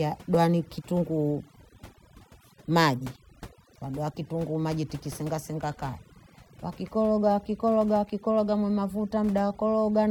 dwani kitunguu maji. Dwani kitunku maji, tikisenga senga kaa. Wakikologa, wakikologa, wakikologa, mamavuta mda wakologa